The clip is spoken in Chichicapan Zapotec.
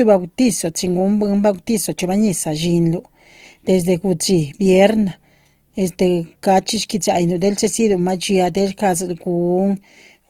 bautizo chin guhun bwín bautizo chxiobah ñizah shíhinluh desde gudxí viernah este gachxpi shgui´dxahinluh del chéhedzilmah dxiáa. del shcahadzil gun